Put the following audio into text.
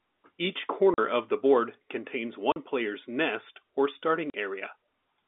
Each corner of the board contains one player's "nest", or starting area.